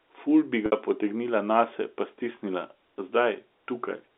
Ful bi potegnila nase pa stisnila, zdaj, tukaj,